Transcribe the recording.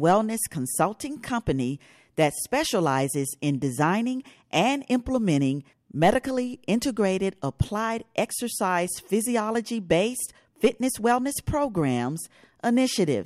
wellness consulting company that specializes in designing and implementing medically integrated applied exercise physiology based fitness wellness programs, initiatives,